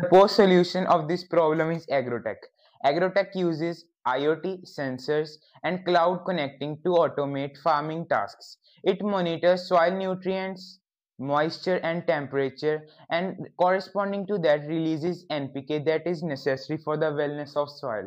proposed solution of this problem is agrotech. Agrotech uses IoT sensors and cloud connecting to automate farming tasks. It monitors soil nutrients, moisture and temperature and corresponding to that releases NPK that is necessary for the wellness of soil.